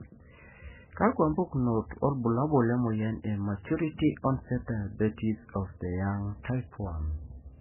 Kakwa mpukunot wobulabul lemoyian e Maturity onset diabetes of the young, type 1?